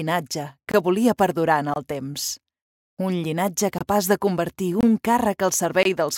llinatge que volia perdurar en el temps. Un llinatge capaç de convertir un càrrec al servei dels